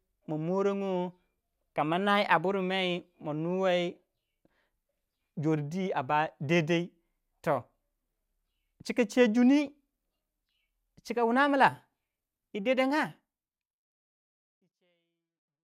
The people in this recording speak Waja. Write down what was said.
ma kama nai a burmai ma nuwai jor dwi a ba dedei. chika chei junduyi chika wu na mla yi dendenga yi chei